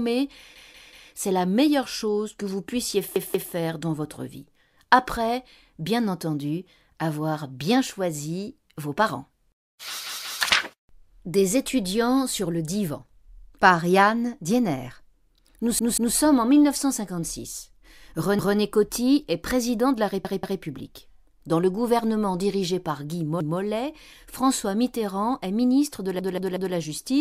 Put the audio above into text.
c'est la meilleure chose que vous puissiez faire dans votre vie. Après, bien entendu, avoir bien choisi vos parents. Des étudiants sur le divan par Yann Diener. Nous sommes en 1956. René Coty est président de la République. Dans le gouvernement dirigé par Guy Mollet, François Mitterrand est ministre de la Justice